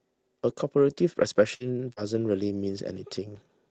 a comparative expression that doesn't really mean anything